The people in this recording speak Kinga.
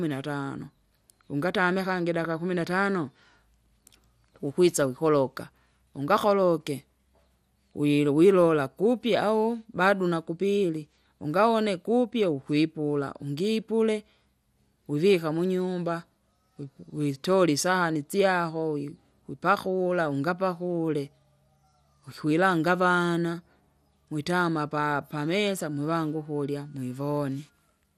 natano. Ungatamwe kangi dakika kumi na tano? ukwisa wikoloka, ungakoloke, wiru wilola kupya au badu nakupili, ungaone kupya ukwipula ungipule, wivika munyumba, wip- witole isahani syako wi- wipakula ungapakule, wikwilanga avana, mwitama apa- pamesa mwivangu ukurya mwivone.